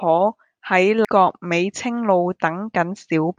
婆喺荔角美青路等緊小